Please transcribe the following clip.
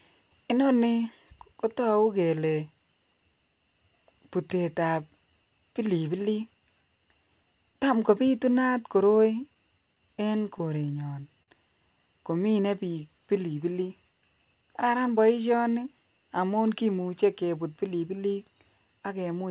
inoni kotoguu kele butet ab bilibilik tam kobitunat koroi en korenyoon komine biik bilibilik kararan boisyoni amun kimuche kebuut bilibilik ak kimuuch